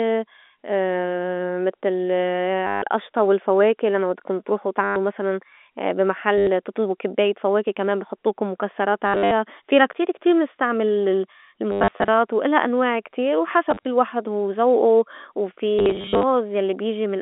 متل عالقشطة والفواكه لمّا بدكُن تروحوا تعملوا مسلاً بي محل تطلبوا كبّاية فواكه كمان بي حطّولكُن مُكسّرات عليا، فينا كتير- كتير نستعمل ال- المُكسّرات وإلا أنواع كتير وحسب كل واحد وزوقه. وفي الجّوز يلّي بيجي من